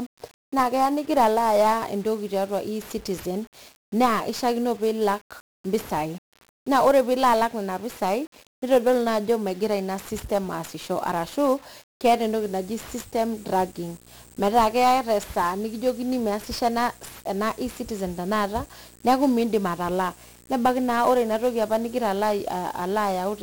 naa keya nigira alo aya entoki te ecitizen, naa ishaakino pee ilak impisai naa ore piilo alak nena pisai neitodolu naa aajo negira ina system aasisho, arashu keeta entoki naaji system dragging naa ketii esaa nikijokini meesisho enatoki, neeku miindim atalaa, nebaiki naa ore entoki nigira alaaya